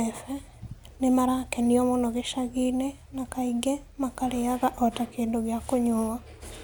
mũbembe nĩ marakenio mũno gĩcagi-inĩ, na kaingĩ makarĩaga o ta kĩndũ gĩa kũnyuuo.